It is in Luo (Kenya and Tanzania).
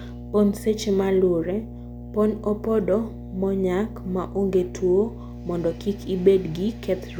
Pon seche malure: Pon opodo monyak maonge tuo mondo kik ibed gi kethruok